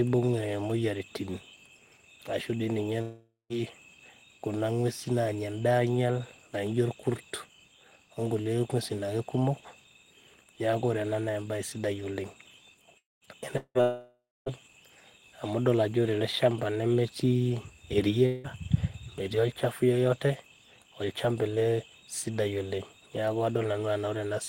ibung eh imoyiaritin ashu dii ninye kuna ng'uesin naanya endaa ainyial naijio irkurt onkulie ng'uesin ake kumok niaku ore ena naa embaye sidai oleng enetipat amu idol ajo ore ele shamba nemetii eria metii olchafu yoyote olchamba ele sidai oleng niaku adol nanu anaa ore ena